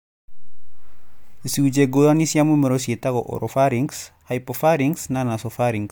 Icũnje ngũrani cia mũmero cietagwo oropharynx, hypopharynx na nasopharynx.